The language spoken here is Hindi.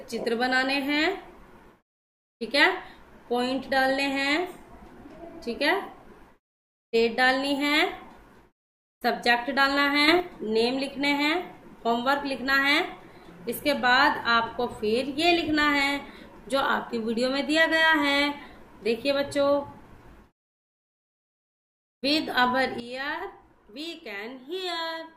चित्र बनाने हैं ठीक है पॉइंट डालने हैं ठीक है डेट डालनी है सब्जेक्ट डालना है नेम लिखने हैं होमवर्क लिखना है इसके बाद आपको फिर ये लिखना है जो आपकी वीडियो में दिया गया है देखिए बच्चों with our ear we can here